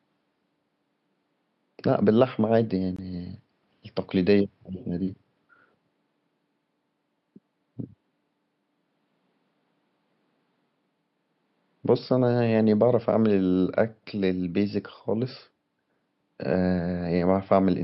لا باللحمه عادي يعني التقليديه بتاعتنا دي بص انا يعني بعرف اعمل الاكل البيزك خالص أه يعني بعرف اعمل